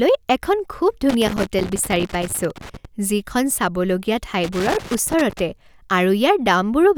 এখন খুব ধুনীয়া হোটেল বিচাৰি পাইছোঁ যিখন চাবলগীয়া ঠাইবোৰৰ ওচৰতে আৰু ইয়াৰ দামবোৰো